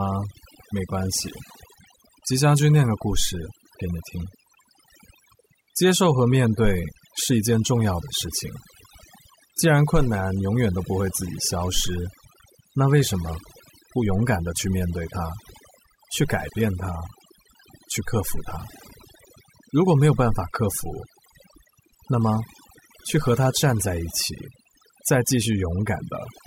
吗？没关系，吉祥君念个故事给你听。接受和面对是一件重要的事情。既然困难永远都不会自己消失，那为什么不勇敢的去面对它，去改变它，去克服它？如果没有办法克服，那么去和他站在一起，再继续勇敢的